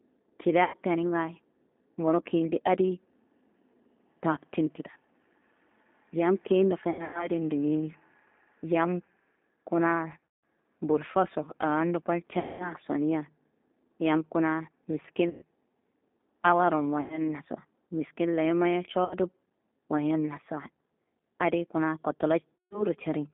kilia teningayi nguro keyende adiyi tabtin kida, yam keyende faya nadin dowuyina, yam kuna bulfaso aa ndokon cadanaso niya, yam kuna miskin Allaharo mayennaso, miskin leye mayo cowodu wayennaso adi kuna kotula cerin